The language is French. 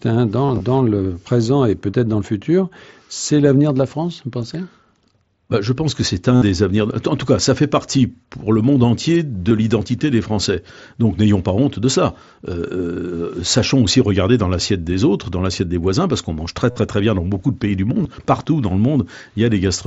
hein, dans, dans le présent et peut-être dans le futur, c'est l'avenir de la France, vous pensez bah, je pense que c'est un des avenirs. En tout cas, ça fait partie pour le monde entier de l'identité des Français. Donc n'ayons pas honte de ça. Euh, euh, sachons aussi regarder dans l'assiette des autres, dans l'assiette des voisins, parce qu'on mange très très très bien dans beaucoup de pays du monde. Partout dans le monde, il y a des gastronomies.